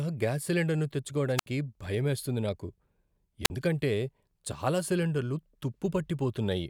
Gas సిలిండర్ను తెచ్చుకోడానికి భయమేస్తుంది నాకు. ఎందుకంటే చాలా సిలిండర్లు తుప్పు పట్టిపోతున్నాయి,